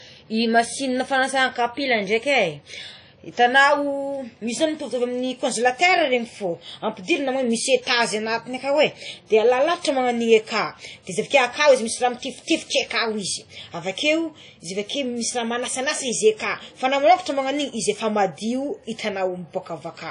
I masinina fanasana kapila draiky é itanao misy mitovitovy amign'ny konzelatera regny fogna ampidirina ogny misy etazy anaty akao é de alalahatra magnagn'igny akao de efa ka akao izy misy rano mitifitifitra ka akao izy avakeo izy avakeo misy raha manasanasa izy eka fa raha magnokotra magnagno agnigny izy efa madio itagnao miboka avy aka.